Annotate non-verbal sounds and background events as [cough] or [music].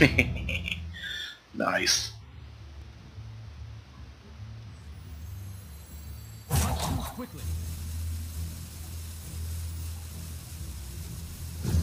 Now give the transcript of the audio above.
[laughs]